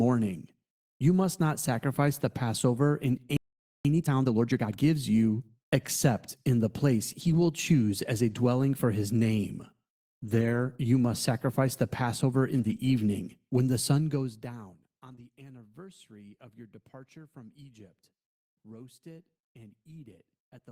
morning. You must not sacrifice the Passover in any town the Lord your God gives you, except in the place he will choose as a dwelling for his name. There you must sacrifice the Passover in the evening, when the sun goes down, on the anniversary of your departure from Egypt roast it, and eat it at the